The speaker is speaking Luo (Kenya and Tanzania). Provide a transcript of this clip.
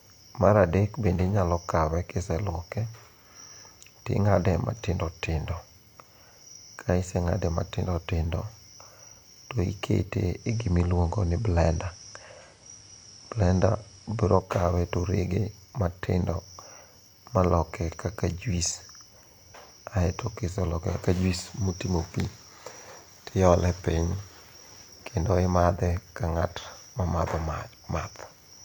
Mar adek bende inyalo kawe kiselwoke, ting'ade matindo tindo. Ka isekete matindo tindo, to ikete igima ilwongo ni blender. Blender biro kawe torege matindo maloke kaka juice aeto ka iseloke kaka juice motimo pi, tiole piny kendo imadhe ka ng'at ma madho math.